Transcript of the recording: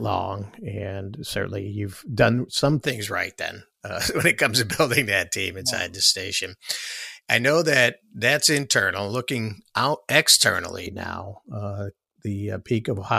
long. And certainly you've done some things right then uh, when it comes to building that team inside yeah. the station. I know that that's internal. Looking out externally now, uh, the uh, Peak of Ohio